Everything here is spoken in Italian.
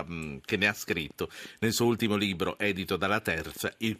mm, che ne ha scritto nel suo ultimo libro, edito dalla Terza, Il